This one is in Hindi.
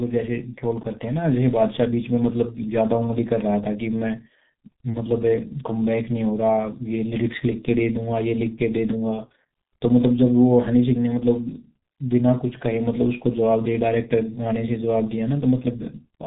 को जैसे ट्रोल करते हैं ना जैसे बादशाह बीच में मतलब ज्यादा उंगली कर रहा था कि मैं मतलब कम बैक नहीं हो रहा ये लिरिक्स लिख के दे दूंगा ये लिख के दे दूंगा तो मतलब जब वो हनी सिंह ने मतलब बिना कुछ कहे मतलब उसको जवाब दिया डायरेक्ट गाने से जवाब दिया ना तो मतलब